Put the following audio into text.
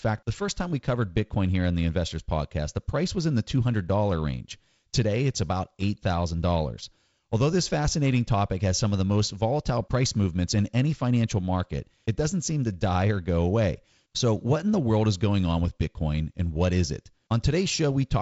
fact, the first time we covered Bitcoin here on the Investors Podcast, the price was in the $200 range. Today, it's about $8,000. Although this fascinating topic has some of the most volatile price movements in any financial market, it doesn't seem to die or go away. So, what in the world is going on with Bitcoin and what is it? On today's show, we talk